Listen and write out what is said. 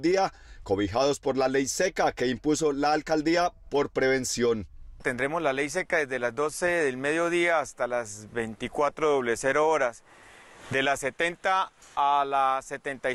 día, cobijados por la ley seca que impuso la alcaldía por prevención. Tendremos la ley seca desde las 12 del mediodía hasta las cero horas, de las 70 a la 76